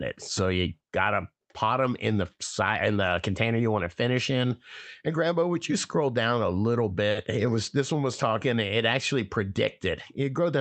So you gotta pot them in the side in the container you want to finish in. And Grambo, would you scroll down a little bit? It was this one was talking. It actually predicted. You go down.